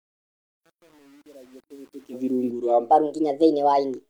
Cindano njeke nĩ ĩingĩragio kũhĩtũkĩra ngothi rungu rwa mbaru nginya thĩinĩ wa ĩni.